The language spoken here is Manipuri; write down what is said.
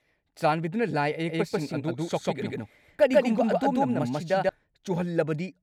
ꯆꯥꯟꯕꯤꯗꯨꯅ ꯂꯥꯏ ꯑꯌꯦꯛꯄꯁꯤꯡ ꯑꯗꯨ ꯁꯣꯛꯄꯤꯒꯅꯨ! ꯀꯔꯤꯒꯨꯝꯕ ꯑꯗꯣꯝꯅ ꯃꯁꯤꯗ ꯆꯨꯍꯜꯂꯕꯗꯤ,